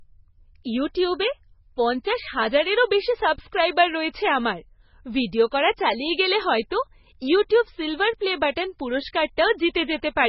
ইউটিউবে পঞ্চাশ হাজারেরও বেশি সাবস্ক্রাইবার রয়েছে আমার। ভিডিও করা চালিয়ে গেলে হয়তো "ইউটিউব সিল্‌ভার প্লে বাটন" পুরস্কারটাও জিতে যেতে পারি।